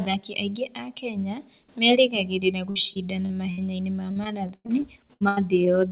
Athaki aingĩ a Kenya merĩgagĩrĩra gũcindana mahenya-inĩ ma marathoni ma thĩ yothe.